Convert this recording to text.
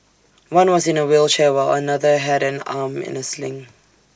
one was in A wheelchair while another had an arm in A sling